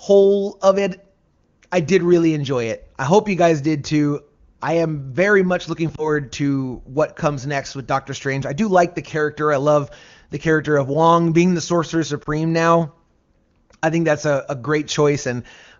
whole of it, I did really enjoy it. I hope you guys did too. I am very much looking forward to what comes next with Doctor Strange. I do like the character. I love the character of Wong being the Sorcerer Supreme now. I think that's a, a great choice and